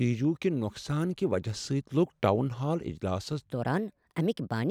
بیجو کہ نقصان کہ وجہ سۭتۍ لوٚگ ٹاون ہال اجلاسس دوران امیک بانی